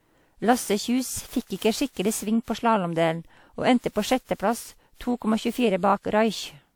Lasse Kjus fikk ikke skikkelig sving på slalåmdelen, og endte på sjetteplass, 2,24 bak Raich.